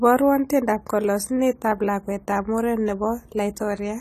Iborwon tiendap kalosunetap lakwetap muren ne po laitoriat